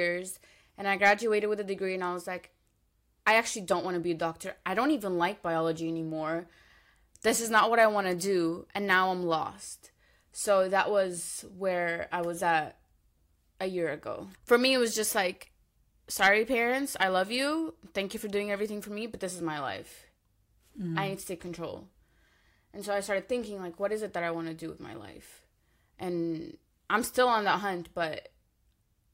years and I graduated with a degree and I was like, I actually don't want to be a doctor. I don't even like biology anymore. This is not what I want to do. And now I'm lost. So that was where I was at a year ago. For me, it was just like, sorry, parents, I love you. Thank you for doing everything for me, but this is my life. Mm. I need to take control. And so I started thinking, like, what is it that I want to do with my life? And I'm still on that hunt, but